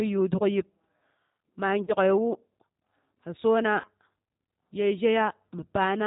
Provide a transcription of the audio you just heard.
mi yoorok yib, maa kyok'əi wu hi soona, ye zheya, mi paana,